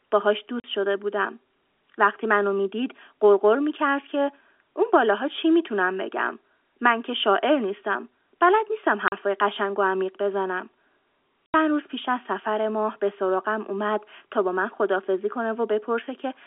باهاش دوست شده بودم وقتی منو میدید قرقر میکرد که اون بالاها چی میتونم بگم؟ من که شاعر نیستم. بلد نیستم حرفای قشنگ و عمیق بزنم. چند روز پیش از سفر ماه به سراغم اومد تا با من خدافزی کنه و بپرسه که